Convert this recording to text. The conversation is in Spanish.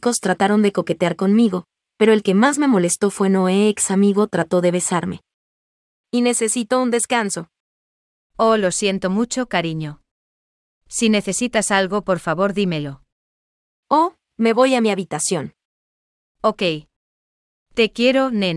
chicos trataron de coquetear conmigo, pero el que más me molestó fue Noé, ex amigo, trató de besarme. Y necesito un descanso. Oh, lo siento mucho, cariño. Si necesitas algo, por favor dímelo. Oh, me voy a mi habitación. Ok. Te quiero, nena.